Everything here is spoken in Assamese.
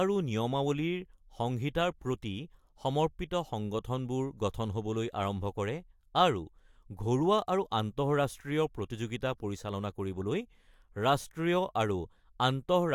আৰু নিয়মাৱলীৰ সংহিতাৰ প্ৰতি সমৰ্পিত সংগঠনবোৰ গঠন হ'বলৈ আৰম্ভ কৰে আৰু ঘৰুৱা আৰু আন্তঃৰাষ্ট্ৰীয় প্ৰতিযোগিতা পৰিচালনা কৰিবলৈ ৰাষ্ট্ৰীয় আৰু আন্তঃৰাষ্ট্ৰীয়